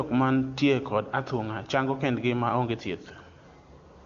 jok manitie kod athung'a chango kendgi ma onge thieth.